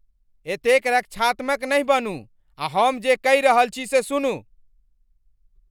एतेक रक्षात्मक नहि बनू आ हम जे कहि रहल छी से सुनू।